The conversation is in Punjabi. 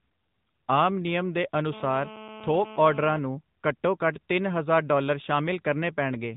ਆਮ ਨਿਯਮ ਦੇ ਅਨੁਸਾਰ ਥੋਕ ਆਰਡਰਾਂ ਨੂੰ ਘੱਟੋ ਘੱਟ ਤਿੰਨ ਹਜ਼ਾਰ ਡਾਲਰ ਸ਼ਾਮਿਲ ਕਰਨੇ ਪੇਣਗੇ।